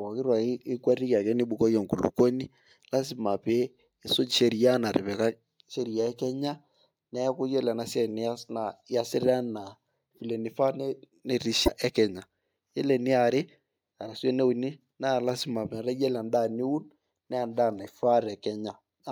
pookin ake ikuetiki, nibukoki enkulupuoni, lasima pee, isuj sheria natipika sheria e Kenya, neeku iyiolo ena siai nias naa iyasita ana vile nifaa netii, Sheria e Kenya, naa lasima meta iyiolo edaa niun, naa edaa naifaa te Kenya,